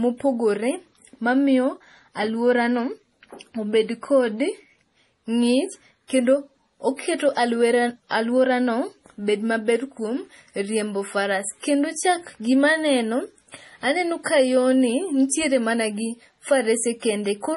mopogore mamiyo aluora no obed kod ng'ich kendo oketo aluora no bed maber kuom riembo faras. Kendo chak gimaneno aneno ka yo ni nitiere mana gi farese kende. Koro